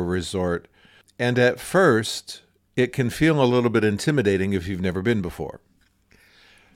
resort. And at first, it can feel a little bit intimidating if you've never been before